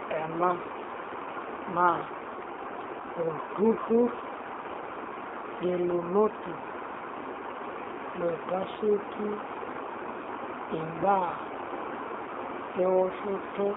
ena naa olturrurr gelinoti oitasheiki imbaa eoshoto